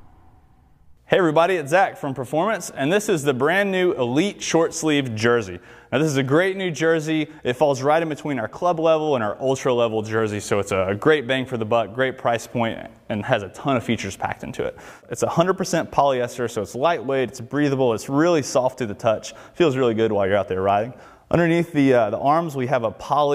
Hey everybody, it's Zach from Performance, and this is the brand new Elite Short Sleeve Jersey. Now this is a great new jersey. It falls right in between our club level and our ultra level jersey, so it's a great bang for the buck, great price point, and has a ton of features packed into it. It's 100% polyester, so it's lightweight, it's breathable, it's really soft to the touch, feels really good while you're out there riding. Underneath the, uh, the arms, we have a poly